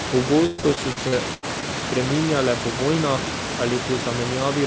Pogosto so se spreminjale po vojnah ali po zamenjavi